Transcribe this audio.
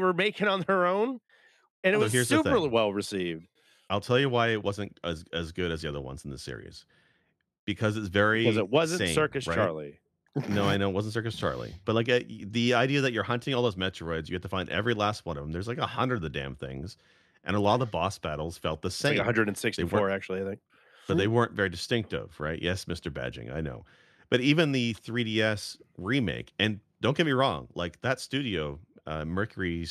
were making on their own, and it was super well received. I'll tell you why it wasn't as as good as the other ones in the series because it's very because it wasn't sane, Circus right? Charlie no, I know it wasn't Circus Charlie, but like uh, the idea that you're hunting all those Metroids, you have to find every last one of them. There's like a hundred of the damn things, and a lot of the boss battles felt the same. Like 164, actually, I think, but they weren't very distinctive, right? Yes, Mister Badging, I know, but even the 3DS remake, and don't get me wrong, like that studio, uh, MercurySteam,